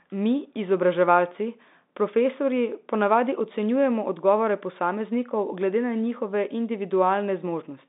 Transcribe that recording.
Mi, izobraževalci, profesorji ponavadi ocenjujemo odgovore posameznikov glede na njihove individualne zmožnosti.